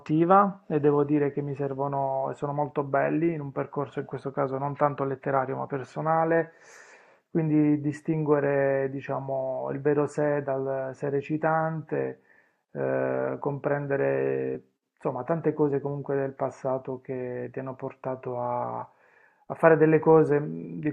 emotiva e devo dire che mi servono e sono molto belli in un percorso in questo caso non tanto letterario ma personale, quindi distinguere, diciamo, il vero sé dal sé recitante, eh, comprendere, insomma, tante cose comunque del passato che ti hanno portato a a fare delle cose mh, di